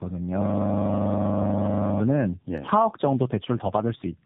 되거든요. 분은 예. 4억 정도 대출 더 받을 수 있다.